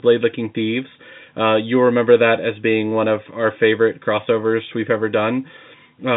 Blade Licking Thieves. Uh, you'll remember that as being one of our favorite crossovers we've ever done.